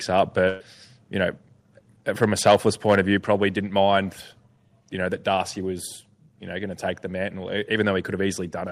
up, but you know, from a selfless point of view, probably didn't mind. You know that Darcy was, you know, going to take the mantle, even though he could have easily done